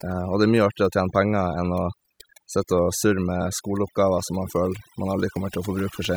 Og det er mye artigere å tjene penger enn å sitte og surre med skoleoppgaver som man føler man aldri kommer til å få bruk for